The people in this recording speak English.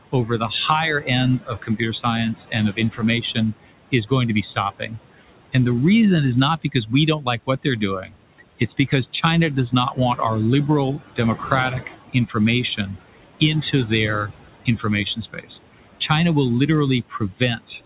over the higher end of computer science and of information is going to be stopping. And the reason is not because we don't like what they're doing, it's because China does not want our liberal democratic information into their information space. China will literally prevent